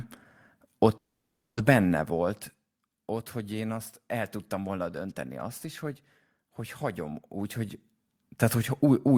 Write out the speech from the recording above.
ott, benne volt, ott, hogy én azt el tudtam volna dönteni azt is, hogy, hogy hagyom úgy, hogy tehát, hogy úgy,